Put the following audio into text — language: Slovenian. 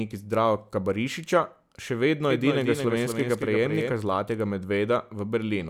Zdravka Barišiča, še vedno edinega slovenskega prejemnika zlatega medveda v Berlinu.